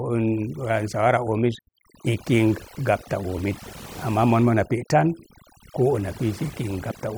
em shawaaraa oomiz, i kink gapta oomit. Amma mo̱n mona pe tan koo ona pii sə i kink gapta